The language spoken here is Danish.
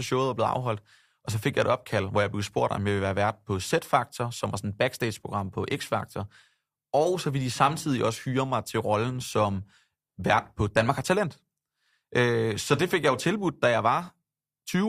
showet var blevet afholdt. Og så fik jeg et opkald, hvor jeg blev spurgt, om jeg ville være vært på Z-Factor, som var sådan et backstage-program på X-Factor og så vil de samtidig også hyre mig til rollen som vært på Danmark har Talent. Øh, så det fik jeg jo tilbudt, da jeg var 20